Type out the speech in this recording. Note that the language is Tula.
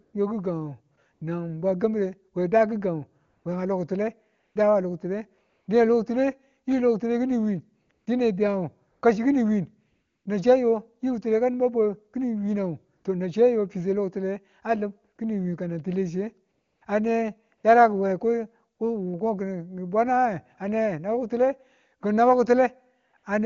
nan bwa kambire weda kikanne we a lo kitule we da lo kitule dine lo kitule yikin wiin dine biyan ngu nan chiya yo fuswe lokitule alim kini wiin kanan titlle chiye ane yaraku we wu kokin bwana yange anewe naba kitule